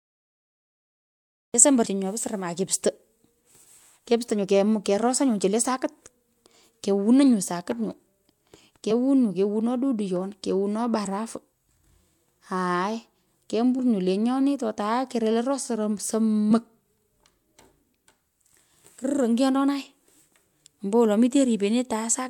kesemborchi nyopo surum, akepusto, kupusto nyu kerosa chu le sakit kewuno nyu sakit nyo, kuwun nyu kewono dudoyon, kewuno barafu aai kemburnyu lenyoi to atae kerel aroo surum somon kurirr onyiyondonai, embowolo mitenyi ripene atae sakit,